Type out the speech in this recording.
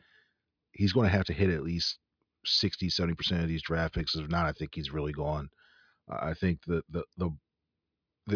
He's going to have to hit at least 60 70% of these draft picks. If not, I think he's really gone. I think that the, the the